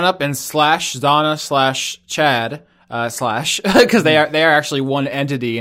up and slash Zana slash Chad, uh, slash because they hmm. are they are actually one entity